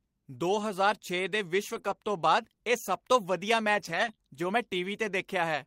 ਦੋ ਹਜ਼ਾਰ ਛੇ ਦੇ ਵਿਸ਼ਵ ਕੱਪ ਤੋਂ ਬਾਅਦ ਇਹ ਸਭ ਤੋਂ ਵਧੀਆ ਮੈਚ ਹੈ ਜੋ ਮੈਂ ਟੀਵੀ 'ਤੇ ਦੇਖਿਆ ਹੈ